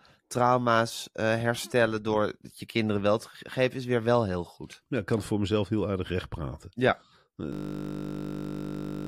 trauma's eh, herstellen door dat je kinderen wel te geven, is weer wel heel goed. Ja, ik kan het voor mezelf heel aardig recht praten. Ja. Eh, dan